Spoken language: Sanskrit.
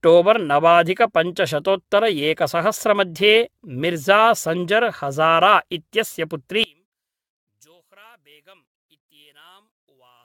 अक्टोबर् नवाधिकपञ्चशतोतत्तरएकसहस्रमध्ये मिर्ज़ा संजर् हज़ारा इत्यस्य पुत्रीं, ज़ोह्रा बेगम् इत्येनाम् उवाह।